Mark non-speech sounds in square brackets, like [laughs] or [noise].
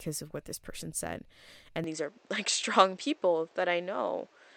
because of what this person said. And these are [laughs] like strong people that I know.